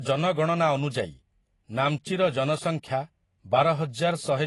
ଜନଗଣନା ଅନୁଯାୟୀ, ନାମ୍ଚି ର ଜନସଂଖ୍ୟା ବାରହଜାର ଶହେ